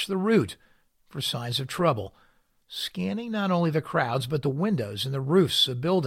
the route for signs of trouble, scanning not only the crowds but the windows and the roofs of buildings,